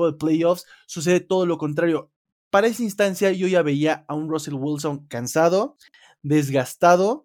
de playoffs sucede todo lo contrario. Para esa instancia yo ya veía a un Russell Wilson cansado, desgastado,